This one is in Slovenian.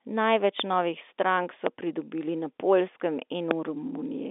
Največ novih strank so pridobili na Poljskem in v Romuniji.